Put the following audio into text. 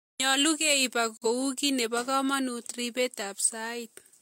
Nyolu keib ak Kou ki nebo komanuut riibetaab sait